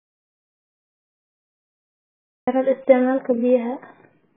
xeerar isticmaalka biyaha.